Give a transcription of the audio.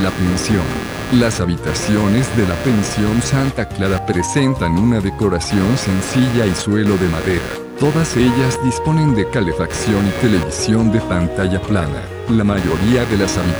la pensión. Las habitaciones de la pensión Santa Clara presentan una decoración sencilla y suelo de madera. Todas ellas disponen de calefacción y televisión de pantalla plana. La mayoría de las